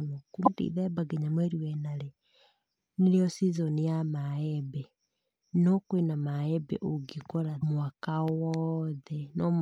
mũno kuma ndithemba nginya mweri wena rĩ, nĩrĩo season ya maembe, no kwĩna maembe ũngĩkora mwaka woothe no